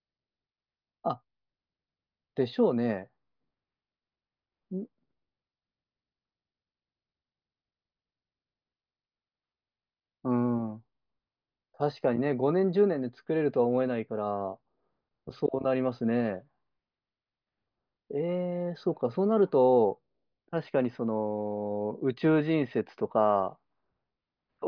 あ、でしょうね。んうん。確かにね、5年、10年で作れるとは思えないから、そうなりますね。ええ、そうか。そうなると、確かにその、宇宙人説とか、お